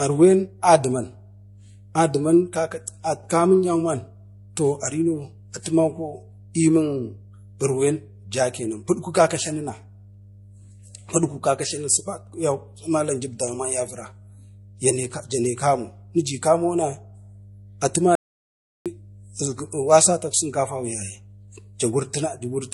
arwen aduman, adiman kaka itka yauman toh arino atumanko duwonmna imun irvin jawo kenan, kaka tlanuna, kaka tlamu yau asubat kin malam jibda na javira jane kamo, niji wasatak simkafau yaye, wurtane ja wurtina